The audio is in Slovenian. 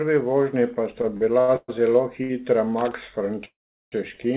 prvi vožnji pa sta bila zelo hitra Maks Frančeškin